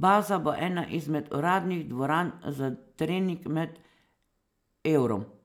Baza bo ena izmed uradnih dvoran za trening med Eurom.